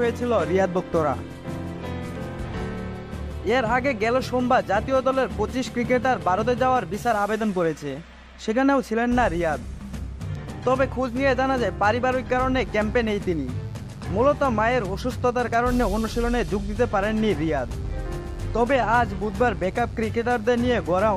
হয়েছিল রিয়াদ ভক্তরা এর আগে গেল সোমবার জাতীয় দলের পঁচিশ ক্রিকেটার ভারতে যাওয়ার বিচার আবেদন করেছে সেখানেও ছিলেন না রিয়াদ তবে খোঁজ নিয়ে জানা যায় পারিবারিক কারণে ক্যাম্পে নেই তিনি মূলত মায়ের অসুস্থতার কারণে অনুশীলনে যোগ দিতে পারেননি রিয়াদ তবে আজ বুধবার ব্যাকআপ ক্রিকেটারদের নিয়ে গড়া